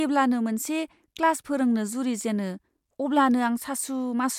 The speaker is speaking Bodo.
जेब्लानो मोनसे क्लास फोरोंनो जुरिजेनो अब्लानो आं सासु मासु